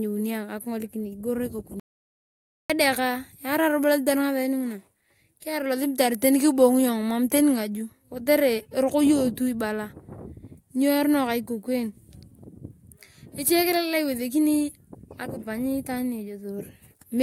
anyounia akingolikin igoro ikoka nyo kedeka yara robo losibitar ngasari nguna keyar losibutar tani kibong iyong eroko. Yong ti ibala mnyo erono ka ikoku en. echekelele nabo lo iwesekini itaan nyootor